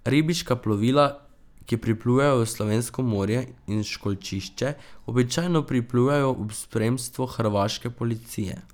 Ribiška plovila, ki priplujejo v slovensko morje in v školjčišče običajno priplujejo v spremstvu hrvaške policije.